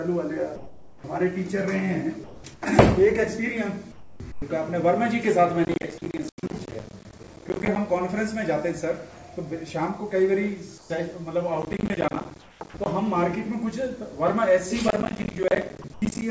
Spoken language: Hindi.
अलू अलिया हमारे टीचर रहे हैं एक एक्सपीरियंस क्योंकि आपने वर्मा जी के साथ मैंने ये एक्सपीरियंस किया है क्योंकि हम कॉन्फ्रेंस में जाते हैं सर तो शाम को कई बार मतलब आउटिंग में जाना तो हम मार्केट में कुछ वर्मा एस सी वर्मा जी जो है टीसीएस